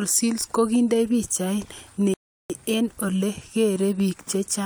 Ozil kokinde pichait ni eng' ole gere biik chechang.